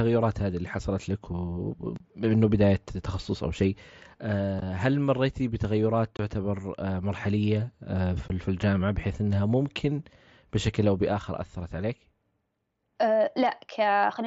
التغيرات هذه اللي حصلت لك وانه بدايه تخصص او شيء آه، هل مريتي بتغيرات تعتبر آه، مرحليه آه، في الجامعه بحيث انها ممكن بشكل او باخر اثرت عليك؟ أه لا ك خلينا